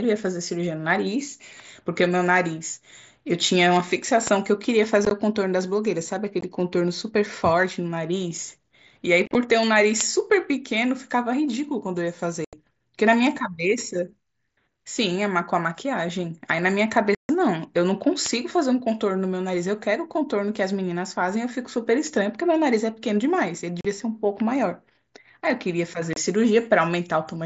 eu ia fazer cirurgia no nariz, porque o meu nariz, eu tinha uma fixação que eu queria fazer o contorno das blogueiras, sabe? Aquele contorno super forte no nariz. E aí, por ter um nariz super pequeno, ficava ridículo quando eu ia fazer. Porque na minha cabeça, Sim, é ma- com a maquiagem. Aí na minha cabeça, não. Eu não consigo fazer um contorno no meu nariz. Eu quero o contorno que as meninas fazem, eu fico super estranha, porque meu nariz é pequeno demais. Ele devia ser um pouco maior. Aí eu queria fazer cirurgia para aumentar o tamanho